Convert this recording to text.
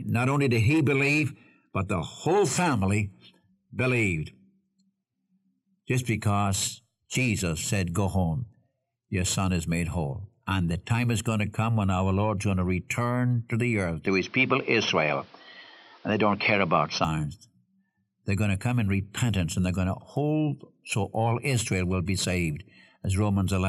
not only did he believe, but the whole family believed. Just because Jesus said, Go home, your son is made whole. And the time is going to come when our Lord's going to return to the earth, to his people Israel. And they don't care about signs. They're going to come in repentance and they're going to hold so all Israel will be saved, as Romans